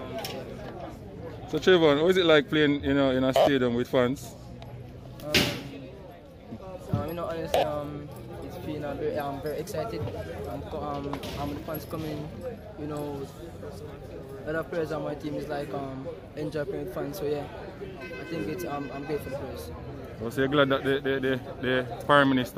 so Trayvon, what is it like playing you know, in a stadium with fans? Um, um, you know, honestly, um, it's been a um, very, I'm um, very excited. I'm, um, I'm the fans coming, you know, other players on my team is like um, enjoy playing with fans. So yeah, I think it's um, I'm grateful for this. Well, so you're glad that the, the, the, the Prime Minister